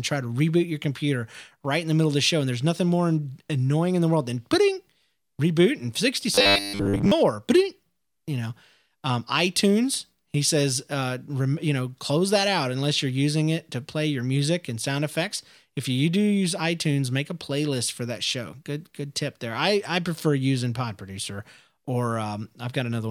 try to reboot your computer right in the middle of the show. And there's nothing more annoying in the world than putting reboot in 60 seconds or ignore, you know, um, iTunes he says, uh, rem- you know, close that out unless you're using it to play your music and sound effects. If you do use iTunes, make a playlist for that show. Good, good tip there. I, I prefer using Pod Producer, or um, I've got another